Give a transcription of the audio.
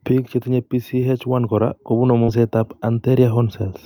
Biik chetinye PCH1 kora kobune muset ab anterior horn cells